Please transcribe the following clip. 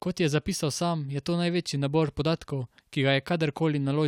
Kot je zapisal sam, je to največji nabor podatkov, ki ga je kadar koli